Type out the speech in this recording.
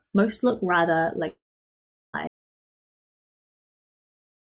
Most look rather like houseflies,